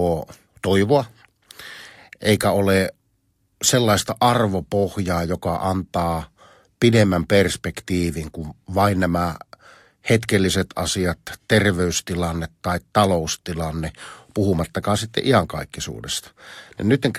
ole toivoa, eikä ole sellaista arvopohjaa, joka antaa pidemmän perspektiivin kuin vain nämä hetkelliset asiat, terveystilanne tai taloustilanne, puhumattakaan sitten iankaikkisuudesta. Ja nyt